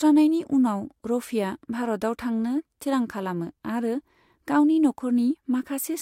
गावस्रानायनि उनाव, रफीआ भारतआव थानो थिरां खालामो आरो गावनि नखरनि माखासे